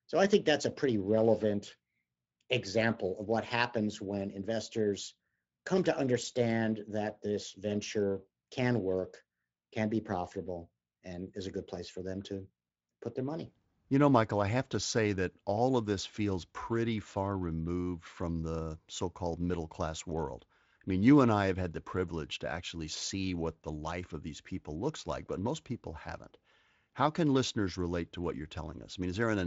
So I think that's a pretty relevant example of what happens when investors come to understand that this venture can work, can be profitable, and is a good place for them to put their money. You know, Michael, I have to say that all of this feels pretty far removed from the so called middle class world. I mean, you and I have had the privilege to actually see what the life of these people looks like, but most people haven't. How can listeners relate to what you're telling us? I mean, is there an